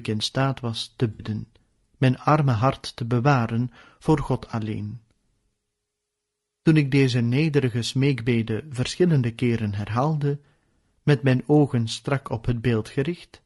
ik in staat was te bidden, mijn arme hart te bewaren voor God alleen toen ik deze nederige smeekbede verschillende keren herhaalde, met mijn ogen strak op het beeld gericht,